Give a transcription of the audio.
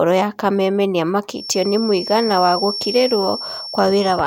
ya Kameme nĩ amakĩ tio nĩ mũigana wa gũkĩ rĩ rwo kwa wĩ ra